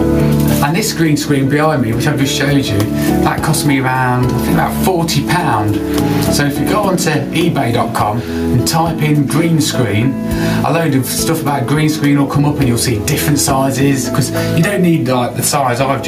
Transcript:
And this green screen behind me, which I've just showed you, that cost me around, I think about 40 pound. So if you go onto ebay.com and type in green screen, a load of stuff about green screen will come up and you'll see different sizes because you don't need like the size I've